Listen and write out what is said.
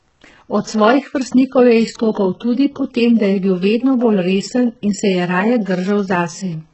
Od svojih vrstnikov je izstopal tudi po tem, da je bil vedno bolj resen in se je raje držal zase.